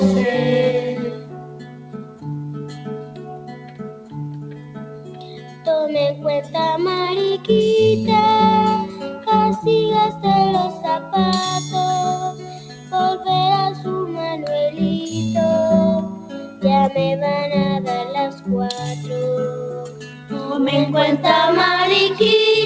cuenta mariquita,